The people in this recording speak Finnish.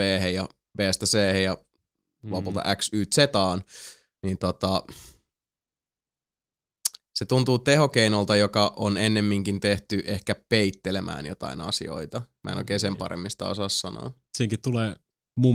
ja b C ja mm. lopulta X, Y, Z, niin tota, se tuntuu tehokeinolta, joka on ennemminkin tehty ehkä peittelemään jotain asioita. Mä en oikein sen paremmista osaa sanoa. Siinkin tulee, mun